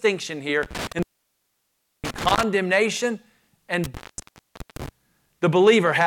distinction here condemnation and The believer has